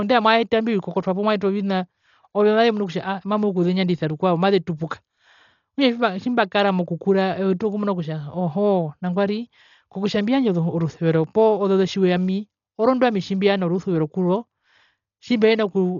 nandae mwaeta imbio vikokotwa poo mwaeta ovina ozo mazemunu kutja mumuyekuzenyandisa rukwao mazetupuka okutja tji tjimbakara mokukura eutu okumuna kutja ohoo nangwari kutja mbiyandje orusuvero poo ozo zetjiwe ami orondu ami tjimbeya noruseuvero kuzo, tjimbihena